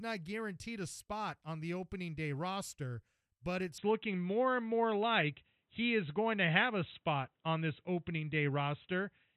not guaranteed a spot on the opening day roster, but it's looking more and more like he is going to have a spot on this opening day roster.